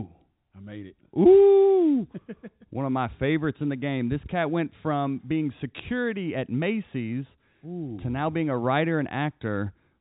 I made it. Ooh, one of my favorites in the game. This cat went from being security at Macy's ooh. to now being a writer and actor